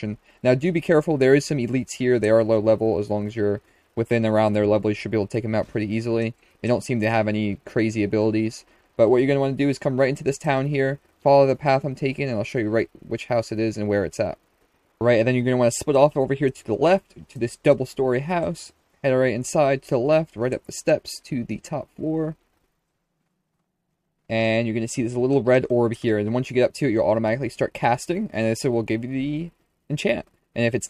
Now do be careful, there is some elites here, they are low level, as long as you're within around their level, you should be able to take them out pretty easily. They don't seem to have any crazy abilities, but what you're going to want to do is come right into this town here, follow the path I'm taking, and I'll show you right which house it is and where it's at. Right, and then you're going to want to split off over here to the left to this double-story house, Head right inside to the left, right up the steps to the top floor. And you're going to see this little red orb here. And once you get up to it, you'll automatically start casting. And this will give you the enchant. And if it's